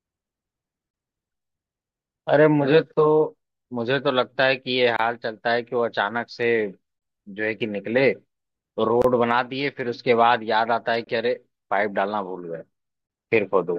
अरे मुझे तो मुझे तो लगता है कि ये हाल चलता है कि वो अचानक से जो है कि निकले तो रोड बना दिए फिर उसके बाद याद आता है कि अरे पाइप डालना भूल गए फिर खोदो